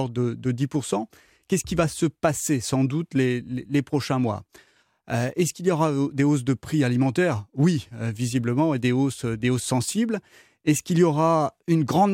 l'ordre de, 10%. Qu'est-ce qui va se passer sans doute les, prochains mois euh, Est-ce qu'il y aura euh, des hausses de prix alimentaires Oui, euh, visiblement, et des hausses, des hausses sensibles. Est-ce qu'il y aura une grande